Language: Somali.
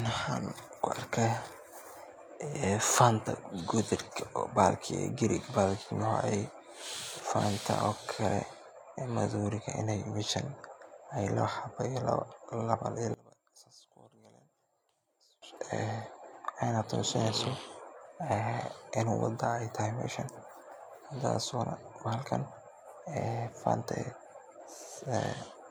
waxaan ku arkaaya faanta madooriga inaay meeshan laba xaba isku soo hor jeedan aayna tusineyso inaay wada tahay meeshan, midaas oo bahalkan faanta